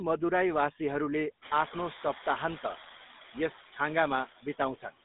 मदुराईवासीहरूले आफ्नो सप्ताहन्त यस छाँगामा बिताउँछन्।